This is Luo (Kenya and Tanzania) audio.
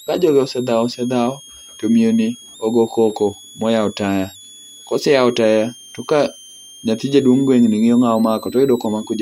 Ka jogi osedhawo osedhawo, to miyoni ogo koko moyawo taya. Koseyawo taya, to ka nyathi jaduong' gweng'ni ng'iyo ng'a omako, toyudo ka omako